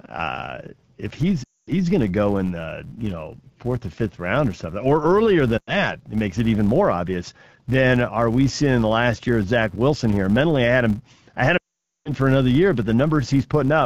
if he's he's going to go in the you know fourth or fifth round or something, or earlier than that, it makes it even more obvious. Then are we seeing the last year of Zach Wilson here? Mentally, I had him. I had for another year, but the numbers he's putting up,